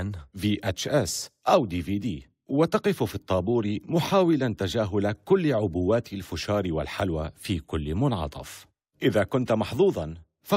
VHS او DVD وتقف في الطابور محاولا تجاهل كل عبوات الفشار والحلوى في كل منعطف اذا كنت محظوظا